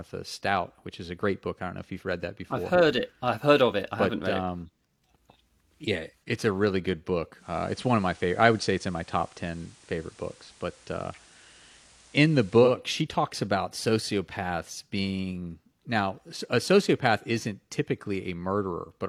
Martha Stout, which is a great book. I don't know if you've read that before. I've heard it. I've heard of it. I but, haven't read um, it. Yeah, it's a really good book. Uh, it's one of my favorite. I would say it's in my top 10 favorite books. But uh, in the book, she talks about sociopaths being now a sociopath isn't typically a murderer, but